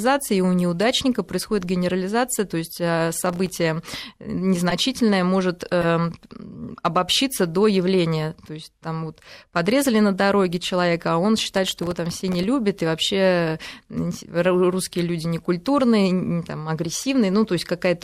и у неудачника происходит генерализация, то есть а, событие незначительное может э, обобщиться до явления. То есть там вот подрезали на дороге человека, а он считает, что его там все не любят, и вообще русские люди не культурные, не там, агрессивные, ну то есть какая-то